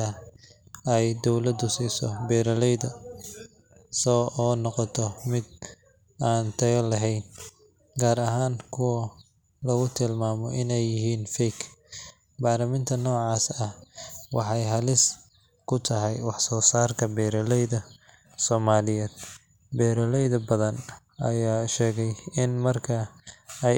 ay dowladda siiso beeraleyda oo noqotay mid aan tayo lahayn, gaar ahaan kuwa lagu tilmaamay inay yihiin fake. Bacriminta noocaas ah waxay halis weyn ku tahay wax-soo-saarka beeraleyda Soomaaliyeed. Beeraley badan ayaa sheegay in marka ay